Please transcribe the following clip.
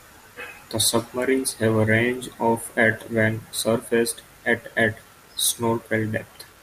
The submarines have a range of at when surfaced, at at snorkel depth.